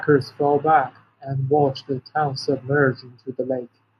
fell back and watched the town submerge into the lake.